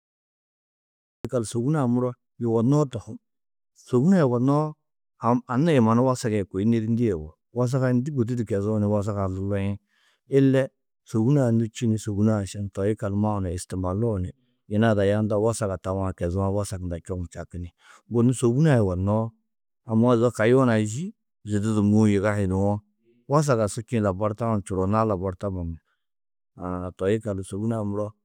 yikallu sôbun-ã muro yugonnoó tohú. Sôbun-ã yugonnoó anna-ã yê mannu wasag-ã yê kôi nedindîe yugó. Wasag-ã ndû gudi di kezuũ ni wasag-ã du luĩ? Ille sôbun-ã nû čî ni sôbun-ã ašan toi yikallu maũ ni istimaluũ ni yina ada aya unda wasaga tawã kezuwo, wasag hundɑ͂ čoŋu čakini. Wônnu sôbun-ã yugonnoó amma zo kayuã nuã yî zidu du mûũ yiga hiduwo, wasag-ã su čîĩ labar tawo ni čuruunãá labar tammo nuũ? Aã toi yikallu sôbun-ã muro